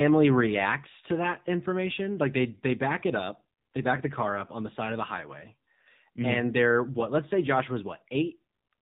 family reacts to that information, like they they back it up, they back the car up on the side of the highway, mm-hmm. and they're what? Let's say Josh was what eight